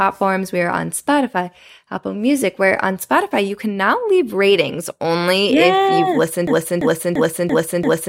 platforms. We are on Spotify, Apple Music, where on Spotify you can now leave ratings only yes. if you've listened